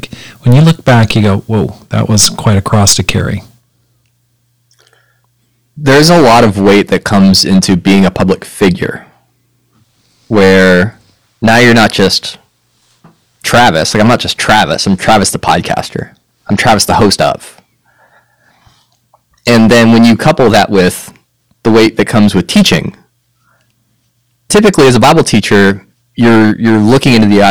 when you look back, you go, "Whoa, that was quite a cross to carry." There's a lot of weight that comes into being a public figure, where now you're not just Travis. Like I'm not just Travis. I'm Travis the podcaster. I'm Travis the host of. And then when you couple that with the weight that comes with teaching, typically as a Bible teacher, you're you're looking into the